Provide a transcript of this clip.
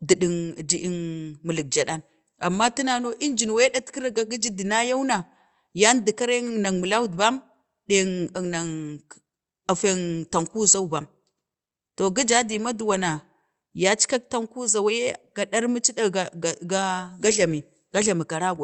duding, duging miling gyaɗan, amma tu na no enginu we eeɗat kira gi ji du nayan na yandu kareng nang miling, kerang miling bang, dek nganak teek tangguzau, yi bam, to gi ja di maduwa na, ackak tankuzau, ye ga ɗarmici, ga, gaa, jlami, ga jlami ga garogon,